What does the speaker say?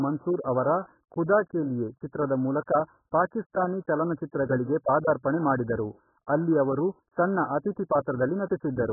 ಮನ್ಸೂರ್ ಅವರ ಖುದಾ ಕೆ ಲಿಯೆ ಚಿತ್ರದ ಮೂಲಕ ಪಾಕಿಸ್ತಾನಿ ಚಲನಚಿತ್ರಗಳಿಗೆ ಪಾದಾರ್ಪಣೆ ಮಾಡಿದರು, ಅಲ್ಲಿ ಅವರು ಸಣ್ಣ ಅತಿಥಿ ಪಾತ್ರದಲ್ಲಿ ನಟಿಸಿದ್ದರು.